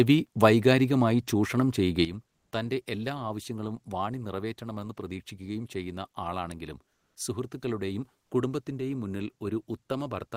രവി വൈകാരികമായി ചൂഷണം ചെയ്യുകയും തൻ്റെ എല്ലാ ആവശ്യങ്ങളും വാണി നിറവേറ്റണമെന്ന് പ്രതീക്ഷിക്കുകയും ചെയ്യുന്ന ആളാണെങ്കിലും സുഹൃത്തുക്കളുടെയും കുടുംബത്തിൻ്റെയും മുന്നിൽ ഒരു ഉത്തമ ഭർത്താവായി